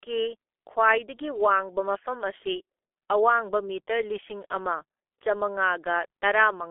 ꯈ꯭ꯋꯥꯏꯗꯒꯤ ꯋꯥꯡꯕ ꯃꯐꯝ ꯑꯁꯤ ꯑꯋꯥꯡꯕ ꯃꯤꯇꯔ ꯂꯤꯁꯤꯡ ꯑꯃ ꯆꯥꯝꯃꯉꯥꯒ ꯇꯔꯥꯃꯉꯥ